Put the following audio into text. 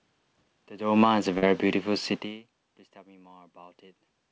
Dodoma is a very beautiful city please tell me more about it